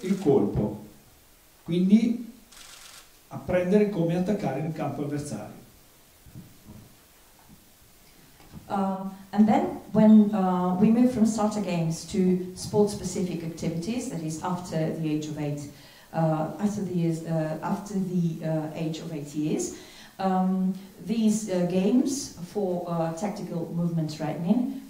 il colpo, quindi apprendere come attaccare campo avversario. Um, and then when uh, we move from starter games to sport-specific activities, that is after the age of eight, uh, after the, years, uh, after the uh, age of eight years, um, these uh, games for uh, tactical movement training